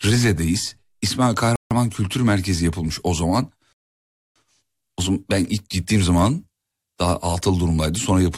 Rize'deyiz. İsmail Kahraman Kültür Merkezi yapılmış o zaman. O zaman ben ilk gittiğim zaman daha altılı durumdaydı. Sonra